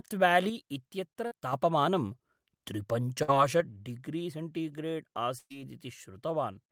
Death Valley इत्यत्र तापमानं त्रिपञ्चाशत् डिग्रीसेण्टिग्रेड् आसीत् इति श्रुतवान्,